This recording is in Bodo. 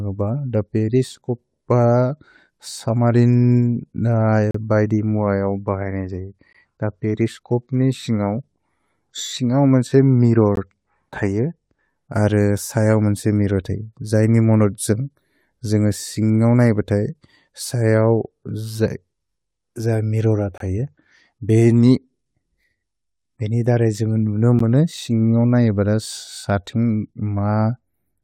द पेरिस्च्प्प समरि बैदिमु अयौ बगै नेजि, द पेरिस्च्प्ने क्सिन्गौ, क्सिन्गौ मन्से मिरोर् तैअ। अर् सयौ मन्से मिरोर् तैअ, जै नि मोनोद् जन्ग्, जिन्ग क्सिन्गौ नैव तैअ, सयौ जै, जै मिरोर तैअ, बे नि, बे नि दर जिन्गौ नुनमु न। क्सिन्गौ नैव द सतुन्ग् मा